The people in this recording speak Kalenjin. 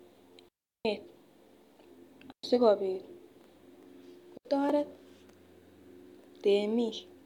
emet asikopit kotoret temik